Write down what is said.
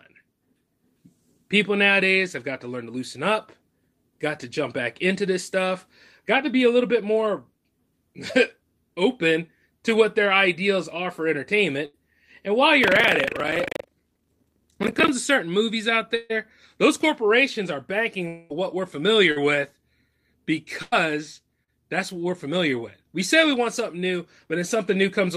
People nowadays have got to learn to loosen up, got to jump back into this stuff, got to be a little bit more open to what their ideals are for entertainment. And while you're at it, right? When it comes to certain movies out there, those corporations are banking of what we're familiar with because that's what we're familiar with. We say we want something new, but then something new comes